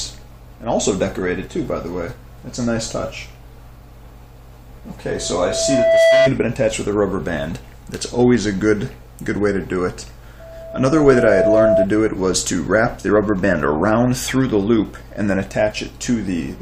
And also decorated too, by the way. That's a nice touch. Okay, so I see that the string had been attached with a rubber band. That's always a good, good way to do it. Another way that I had learned to do it was to wrap the rubber band around through the loop and then attach it to the, the